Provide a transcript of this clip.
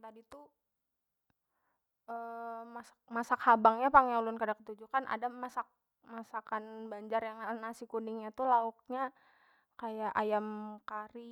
tadi tu masak- masak habang nya pang yang ulun kada ketuju kan ada masak- masakan banjar yang nasi kuning nya tu lauk nya kaya ayam kari